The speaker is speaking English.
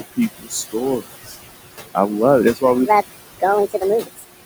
people's stories. I love it. That's why we love going to the movies.